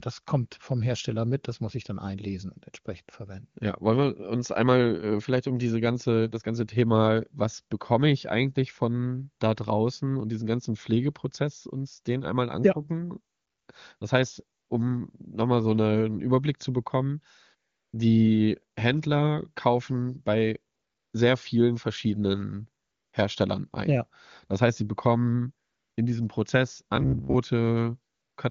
das kommt vom Hersteller mit, das muss ich dann einlesen und entsprechend verwenden. Ja, wollen wir uns einmal äh, vielleicht um diese ganze, das ganze Thema, was bekomme ich eigentlich von da draußen und diesen ganzen Pflegeprozess uns den einmal angucken? Ja. Das heißt, um nochmal so eine, einen Überblick zu bekommen, die Händler kaufen bei sehr vielen verschiedenen Herstellern ein. Ja. Das heißt, sie bekommen in diesem Prozess Angebote,